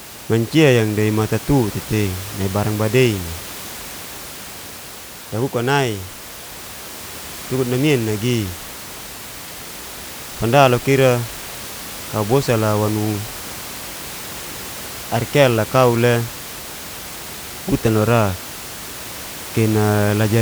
mancia yang dawei matatu te'tei nai barang badein'a, dakuko nai. Nagian nagi fanda loka ira kau bosa lau wanu wanu airkel lakau le gutan laura, kena